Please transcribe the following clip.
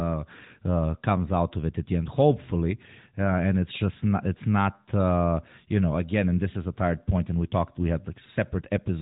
uh, uh, comes out of it at the end hopefully uh, and it's just not it's not uh, you know again and this is a tired point and we talked we had like separate episodes